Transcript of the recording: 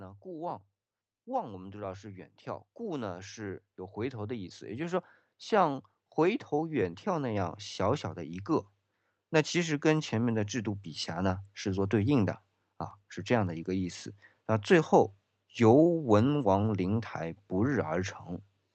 呢？顾望，望我们知道是远眺，顾呢是有回头的意思，也就是说像回头远眺那样小小的一个，那其实跟前面的制度比狭呢是做对应的啊，是这样的一个意思。那最后由文王灵台不日而成。